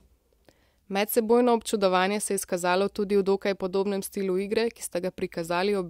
Medsebojno občudovanje se je izkazalo tudi v dokaj podobnem stilu igre, ki sta ga prikazali